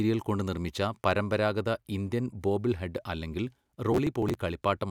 കൊണ്ട് നിർമ്മിച്ച പരമ്പരാഗത ഇന്ത്യൻ ബോബിൾഹെഡ് അല്ലെങ്കിൽ റോളി പോളി കളിപ്പാട്ടമാണ്